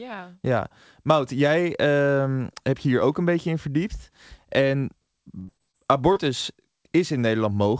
Ja. ja. Maud, jij ehm, heb je hier ook een beetje in verdiept. En abortus is in Nederland